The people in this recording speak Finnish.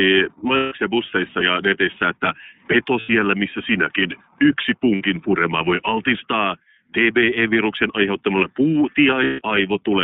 mainoksia busseissa ja netissä, että peto siellä missä sinäkin. Yksi punkin purema voi altistaa TBE-viruksen aiheuttamalle puutiaisaivotulehdukselle.